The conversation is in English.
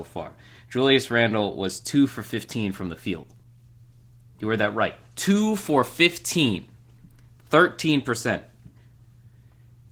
far. Julius Randle was 2 for 15 from the field. You heard that right. 2 for 15. 13%.